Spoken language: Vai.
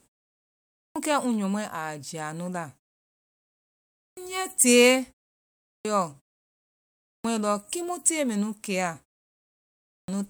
ke ŋ ŋyɔmɔɛŋń a jia anu la, siŋje tee lɔ, ŋyɔmɔɛŋń lɔ kimu te mɛ nu kea, anu